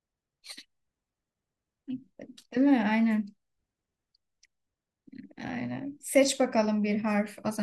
Değil mi? Aynen. Aynen. Seç bakalım bir harf o